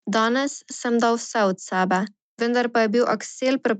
Danes sem dal vse od sebe, vendar pa je bil Aksel